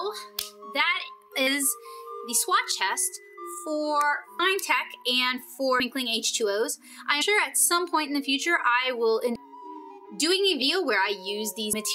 that is the swatch test for Finetec and for Twinkling H2Os. I am sure at some point in the future I will end doing a video where I use these